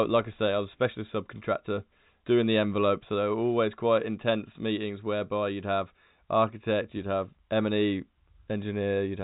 like I say, I was a specialist subcontractor doing the envelope, so there were always quite intense meetings whereby you'd have architect, you'd have M and E engineer, you'd